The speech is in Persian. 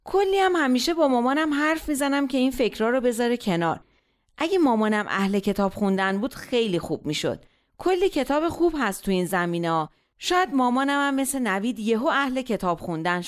کلی هم همیشه با مامانم حرف میزنم که این فکرها رو بذاره کنار اگه مامانم اهل کتاب خوندن بود خیلی خوب میشد کلی کتاب خوب هست تو این زمینه شاید مامانم هم مثل نوید یهو اهل کتاب خوندن